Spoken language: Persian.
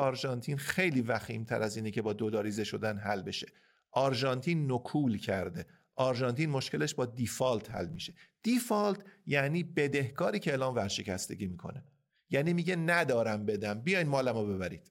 آرژانتین خیلی وخیم تر از اینه که با دلاریزه شدن حل بشه آرژانتین نکول کرده آرژانتین مشکلش با دیفالت حل میشه دیفالت یعنی بدهکاری که اعلام ورشکستگی میکنه یعنی میگه ندارم بدم بیاین رو ببرید